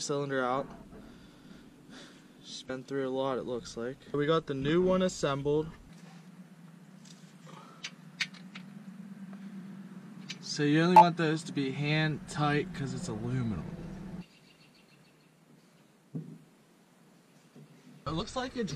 cylinder out. She's been through a lot, it looks like. We got the new one assembled. So you only want those to be hand tight because it's aluminum. It looks like it's